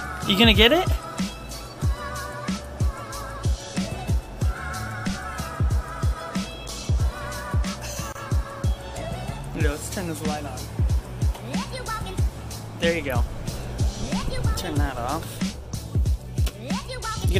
you gonna get it? no, let's turn this light on. There you go. Turn that off